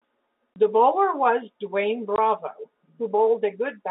The bowler was Dwayne Bravo, who bowled a good